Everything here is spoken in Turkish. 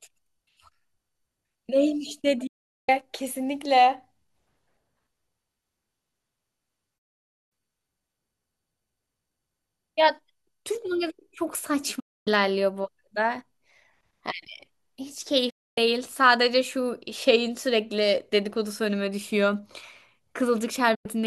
Neymiş de diye kesinlikle. Ya Türk mangası çok saçma ilerliyor bu arada. Hiç keyifli değil. Sadece şu şeyin sürekli dedikodusu önüme düşüyor. Kızılcık Şerbeti'ndeki